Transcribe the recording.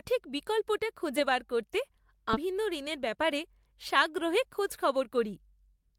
সঠিক বিকল্পটা খুঁজে বার করতে বিভিন্ন ঋণের ব্যাপারে সাগ্রহে খোঁজখবর করি।